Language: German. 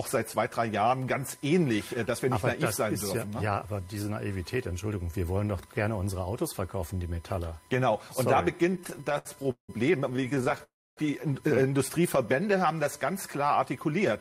seit zwei, drei Jahren ganz ähnlich, äh, dass wir nicht aber naiv sein dürfen. Ja, ne? ja, aber diese Naivität, Entschuldigung, wir wollen doch gerne unsere Autos verkaufen, die Metaller. Genau, und Sorry. da beginnt das Problem. Wie gesagt, die äh, Industrieverbände haben das ganz klar artikuliert.